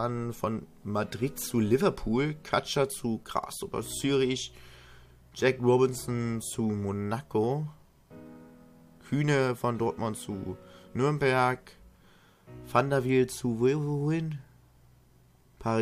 waren von Madrid zu Liverpool, Katscher zu Grasshopper Zürich, Jack Robinson zu Monaco, Kühne von Dortmund zu Nürnberg, Van der Wiel zu Wilhelm,